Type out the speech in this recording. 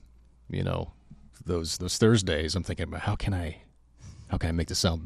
you know, those those Thursdays, I'm thinking about how can I, how can I make this sound